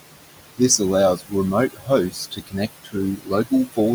This allows remote hosts to connect to local forwarded